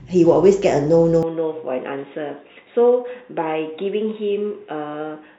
he will always get a no no no for an answer so by giving him a